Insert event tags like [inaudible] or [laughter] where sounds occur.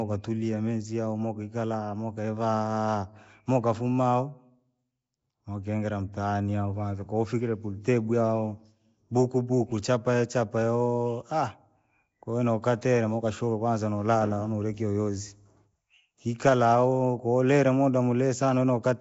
maaukatuliaa menziyaa amaukikalaa ameekesaa, maaukafumaa! Maa ukiingira mtani au kwanza koufikeree puliteboo yaa! Bukubuka chapayi chapa yoo, [hesitation] kwahiyo nokatele maaukashuka kwanza nalola nowere kiyoyozi. kikalaa haoo kokulira muda muhiha sana nukatiree